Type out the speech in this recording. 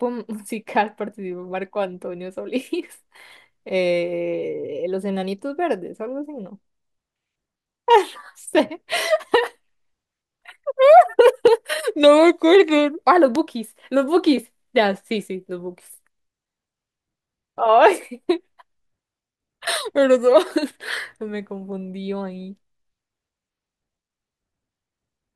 musical participó Marco Antonio Solís? Eh, Los Enanitos Verdes, algo así, no. sé, no me acuerdo. Ah, los Bookies, los Bookies. Ya, sí, sí, los Bookies. Ay, perdón, me confundió ahí.